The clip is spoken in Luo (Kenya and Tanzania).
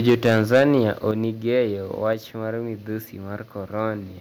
Jo-Tanizaniia onig'eyo wach mar midhusi mar koronia?